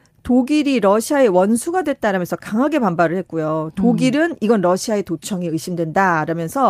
독일이 러시아의 원수가 됐다라면서 강하게 반발을 했고요. 음. 독일은 이건 러시아의 도청이 의심된다라면서